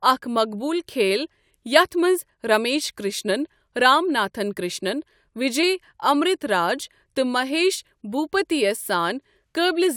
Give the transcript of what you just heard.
اَکھ مقبوٗل کھیل یَتھ منٛز رَمیش کِرٛشنَن، رام ناتھن کِرٛشنَن، وِجے امرِت راج تہٕ مَہیش بھوٗپَتی یس سان قٲبلہِ